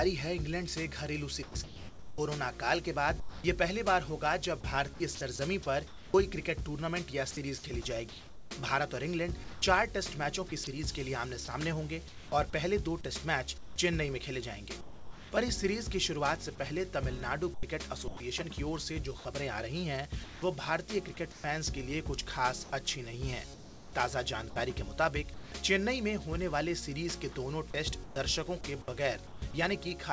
बारी है इंग्लैंड से घरेलू सीरीज की कोरोना काल के बाद ये पहली बार होगा जब भारतीय सरजमी पर कोई क्रिकेट टूर्नामेंट या सीरीज खेली जाएगी भारत और इंग्लैंड चार टेस्ट मैचों की सीरीज के लिए आमने सामने होंगे और पहले दो टेस्ट मैच चेन्नई में खेले जाएंगे पर इस सीरीज की शुरुआत से पहले तमिलनाडु क्रिकेट एसोसिएशन की ओर से जो खबरें आ रही हैं वो भारतीय क्रिकेट फैंस के लिए कुछ खास अच्छी नहीं है ताज़ा जानकारी के मुताबिक चेन्नई में होने वाले सीरीज के दोनों टेस्ट दर्शकों के बगैर यानी कि